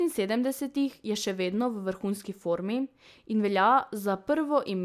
šestinsedemdesetih je še vedno v vrhunski formi in velja za prvo